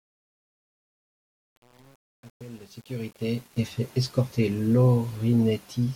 Mais Teddy Long appelle la sécurité et fait escorter Laurinaitis